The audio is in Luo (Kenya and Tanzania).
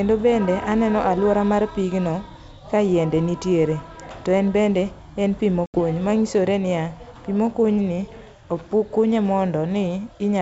Kende bende aneno alwora mar pigno, ka yiende nitiere. To en bende en pi mokuny. Manyisore niya en pi mokuny. Pi mokunyni okunye mondo inya